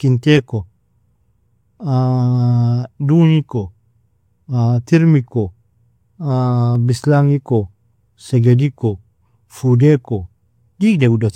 iskintai ko, duogn iko, tirm iko, bislangi iko, seged iko, foodai ko, digda gudo